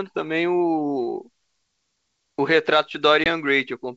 também o, o Retrato de Dorian Gray, que eu comprei